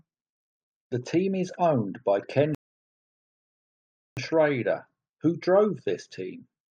The team is owned by Ken Schrader, who drove this team.